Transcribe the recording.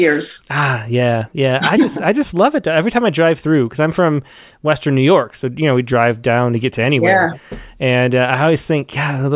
years. Ah, yeah. Yeah. I just I just love it. Every time I drive through cuz I'm from Western New York, so you know, we drive down to get to anywhere. Yeah. And uh, I always think, god,